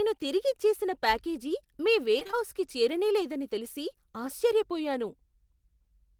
నేను తిరిగిచ్చేసిన ప్యాకేజీ మీ వెర్హౌస్కి చేరనేలేదని తెలిసి, ఆశ్చర్యపోయాను!